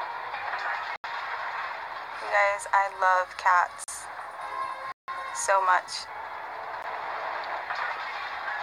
You guys, I love cats so much.